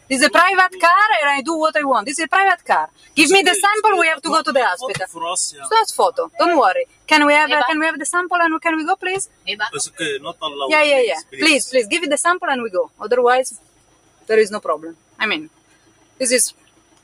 This is a private car and I do what I want. This is a private car. Give me the sample, we have to go to the hospital. For us, yeah. photo. Don't worry. Can we have uh, can we have the sample and can we go please? It's okay, not allowed. Yeah, yeah, yeah. Please, please, please give it the sample and we go. Otherwise there is no problem. I mean, this is